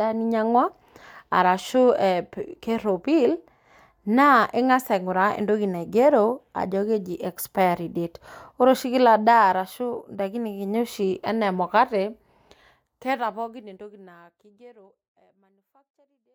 endaa ninyang'ua arashuu kerropil naa ing'as aing'uraa entoki naigero ajo keji expary date .Ore oshi kila endaa enaa emukate naa keeta oshi entoki naa kigero manufacturing